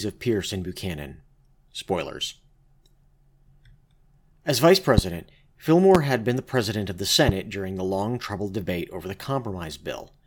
of Pierce and Buchanan. Spoilers. As vice president, Fillmore had been the president of the Senate during the long, troubled debate over the compromise bill.